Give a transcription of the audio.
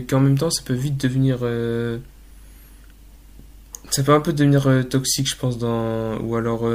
qu'en même temps, ça peut vite devenir. euh, Ça peut un peu devenir euh, toxique, je pense, dans. Ou alors.